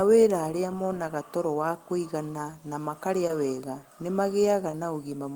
wĩra arĩa monaga toro wa kũigana na makarĩa wega nĩ magĩaga na ũgima